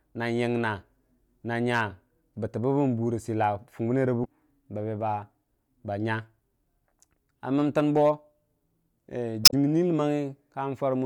nan yəng na na nya bəttəbə bən buu rə səlla fungbən ne ra ba be ba nya a məntau bo mən nuu ləmmaugugi kamən farə